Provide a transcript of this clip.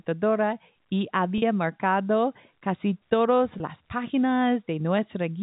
computadora y había marcado casi todas las páginas de nuestra